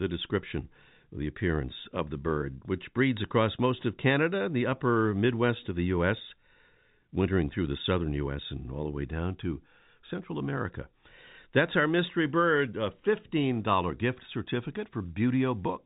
description, the appearance of the bird, which breeds across most of Canada and the upper Midwest of the U.S., wintering through the southern U.S. and all the way down to Central America. That's our mystery bird, a $15 gift certificate for Buteo